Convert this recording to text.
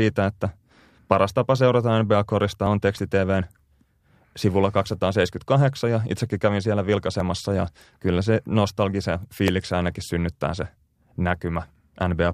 siitä, että paras tapa seurata NBA-korista on TVn sivulla 278 ja itsekin kävin siellä vilkaisemassa ja kyllä se nostalgisen fiiliksi ainakin synnyttää se näkymä